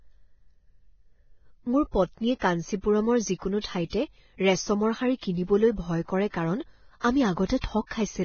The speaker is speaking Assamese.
মোৰ পত্নীয়ে কাঞ্চিপুৰমৰ যিকোনো ঠাইতে ৰেচমৰ শাৰী কিনিবলৈ ভয় কৰে কাৰণ আমি আগতে ঠগ খাইছিলোঁ।